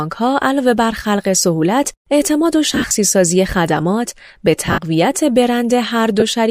بانکها علاوه بر خلق سهولت، اعتماد و شخصی سازی خدمات به تقویت برند هر دو شریک